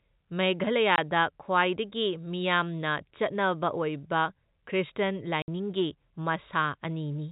ꯃꯦꯘꯂꯌꯥꯗ ꯈ꯭ꯋꯥꯏꯗꯒꯤ ꯃꯤꯌꯥꯝꯅ ꯆꯠꯅꯕ ꯑꯣꯏꯕ ꯈ꯭ꯔꯤꯁꯇ꯭ꯌꯟ ꯂꯥꯏꯅꯤꯡꯒꯤ ꯃꯥꯁꯥ ꯑꯅꯤꯅꯤ꯫